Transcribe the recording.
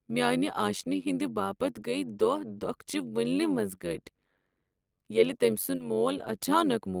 میٛانہ آشنہِ ہٕنٛد باپت گٔیہ دوہ دوكھہٕ چہِ وُنلہِ منز گٔٹۍ ییٚلہِ تمۍ سُنٛد مول اچانک